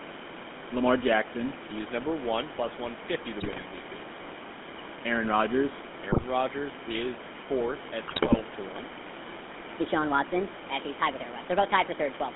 Lamar Jackson. He's number one, plus 150 to win MVP. Aaron Rodgers. Aaron Rodgers is fourth at 12 to 1. Deshaun Watson. Actually, he's tied with Aaron Rodgers. They're both tied for third, twelve